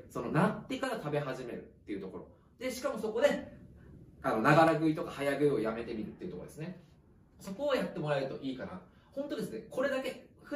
そのなってから食べ始めるっていうところ。で、しかもそこで、あの、ながら食いとか早食いをやめてみるっていうところですね。そこをやってもらえるといいかな。本当ですね、これだけ、普